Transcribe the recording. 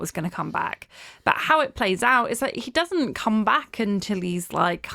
was going to come back. But how it plays out is that he doesn't come back until he's like